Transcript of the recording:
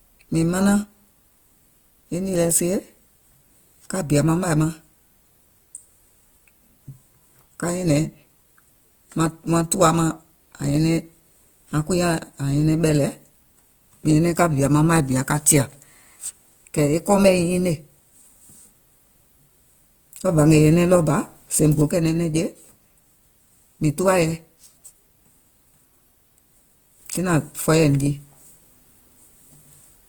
Mìŋ manaŋ e nììɛ sie, ka bìà maŋ màì maŋ ka nyɛ̀nɛ̀ŋ maŋ tùwa màŋ aŋ kui nyàŋ àŋ nyɛnɛŋ ɓɛ̀ lɛ, mìŋ nyɛnɛŋ ka bìà maŋ maì bìa ka tìà, kɛ̀ e kɔɔ mɛ̀ nyiinè, ɗɔɔ bà ngèè è nyɛnɛŋ ɗɔɔ bà sèèìm go kɛ̀ɛ̀nɛ̀ŋ nɛ̀ŋje, mìŋ tuwà yɛi, tiŋ nàŋ fɔɔyɛ̀ìm jii.